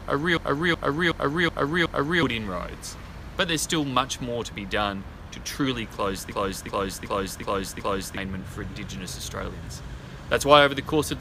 a real good inroads. But there's still much more to be done to truly close the attainment for Indigenous Australians. That's why over the course of